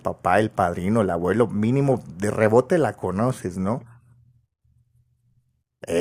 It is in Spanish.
papá, el padrino, el abuelo, mínimo de rebote la conoces, ¿no?